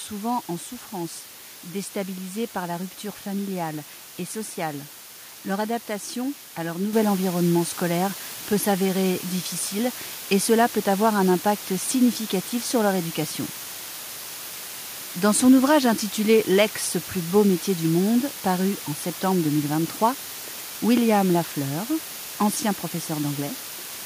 souvent en souffrance, déstabilisés par la rupture familiale et sociale. Leur adaptation à leur nouvel environnement scolaire peut s'avérer difficile et cela peut avoir un impact significatif sur leur éducation. Dans son ouvrage intitulé L'ex plus beau métier du monde, paru en septembre 2023, William Lafleur, ancien professeur d'anglais,